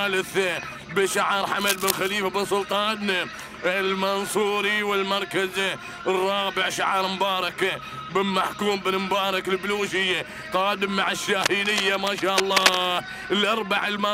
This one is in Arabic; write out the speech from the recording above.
بشعار حمد بن خليفه بن سلطان المنصوري والمركز الرابع شعار مبارك بن محكوم بن مبارك البلوشية قادم مع الشاهينية ما شاء الله الأربع